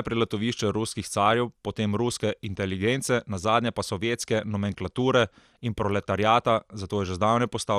najprej letovišče ruskih carjev, potem ruske inteligence, nazadnje pa sovjetske nomenklature in proletariata, zato je že zdavnaj postal